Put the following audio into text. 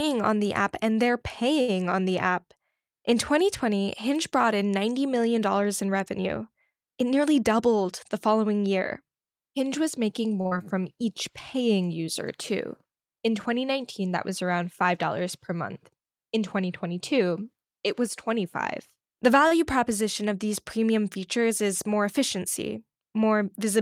on the app and they're paying on the app. In 2020, Hinge brought in $90 million in revenue. It nearly doubled the following year. Hinge was making more from each paying user, too. In 2019, that was around $5 per month. In 2022, it was 25. The value proposition of these premium features is more efficiency, more